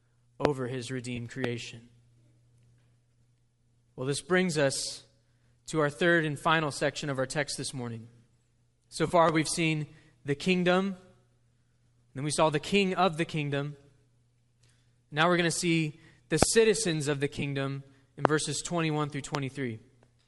over his redeemed creation. Well, this brings us to our third and final section of our text this morning. So far, we've seen the kingdom, then we saw the king of the kingdom. Now we're going to see the citizens of the kingdom in verses 21 through 23.